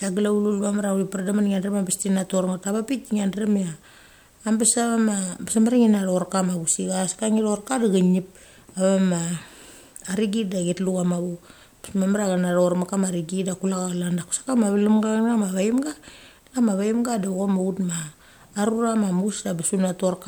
Sagalaulu mamar a uthi pren dem nget ngia drem cha bes ti na tor nget. Avak pik de ngia drem cha ngia thorka mar pusicha asik ka ngi thorka de chinap avama renggi de chi tulu cha mavo. Abes mamar cha tha naur met kama renggi de kule cha chlan. Da kusek kama vlemga chenecchama vaemga, kama a vaemga de chok ma ut ma arura ma muchaves da bes utna tor